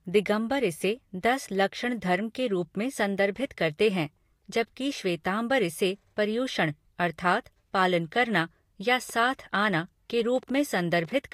दिगंबर इसे दस लक्षण धर्म के रूप में संदर्भित करते हैं, जबकि श्वेतांबर इसे पर्युषण अर्थात् "पालन करना" या "साथ आना" के रूप में संदर्भित